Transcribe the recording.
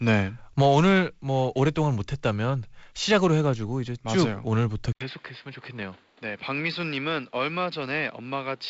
네. 뭐 오늘 뭐 오랫동안 못했다면 시작으로 해가지고 이제 맞아요. 오늘부터 계속했으면 좋겠네요. 네, 박미수님은 얼마 전에 엄마가